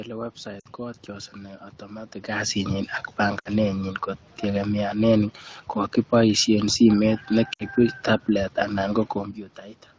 kele websiit koadjusten otomatik kasi nyi ak banganet nyi kotegemeane kokakiboishe simet nekibuch, tablet anan computait